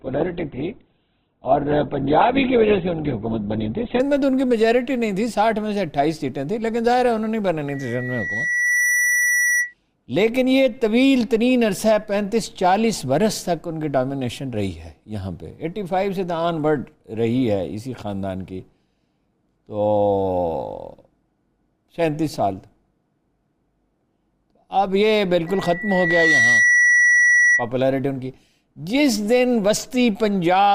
थी और पंजाब ही की वजह से उनकी हुकूमत बनी थी सिंध में तो उनकी मेजॉरिटी नहीं थी साठ में से अट्ठाईस सीटें थी लेकिन ज़ाहिर है उन्होंने बनानी थी सिंध में हुकूमत लेकिन ये तवील तरीन अरसा पैंतीस चालीस बरस तक उनकी डोमिनेशन रही है यहाँ पे 85 से दान वर्ड रही है इसी ख़ानदान की तो सैंतीस साल तक अब ये बिल्कुल ख़त्म हो गया यहाँ पॉपुलरिटी उनकी जिस दिन वस्ती पंजाब